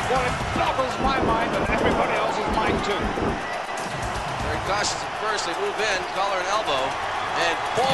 one. It boggles my mind and everybody else's mind too. Very cautious at first. They move in, collar and elbow. And boy,